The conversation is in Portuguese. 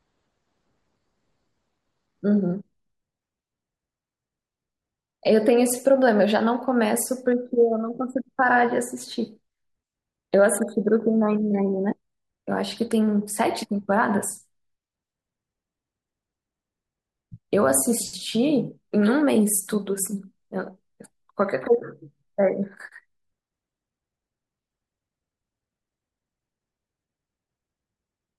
Uhum. Eu tenho esse problema, eu já não começo porque eu não consigo parar de assistir. Eu assisti Brooklyn Nine-Nine, né? Eu acho que tem sete temporadas. Eu assisti em um mês tudo, assim. Eu- qualquer coisa. sério.